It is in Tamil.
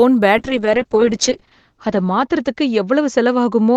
போன் பேட்டரி வேற போயிடுச்சு அதை மாத்துறதுக்கு எவ்வளவு செலவாகுமோ?